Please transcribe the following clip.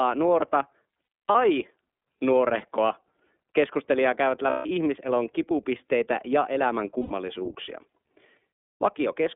nuorta tai nuorehkoa keskustelijaa käyvät läpi ihmiselon kipupisteitä ja elämän kummallisuuksia. Vakio